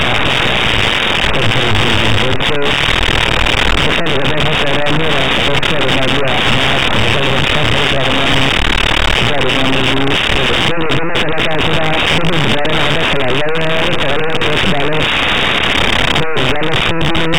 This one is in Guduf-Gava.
taha haka taha gal gal kha re wachike ndo kathaga bakwari inna wachiker innabe, amman takha ba kai kurinan ndaga darra nabe to duwe da lakwa lakwa kina da duga dagara kalla lawa wul wachiken tubalin nda warda ngalu futun gine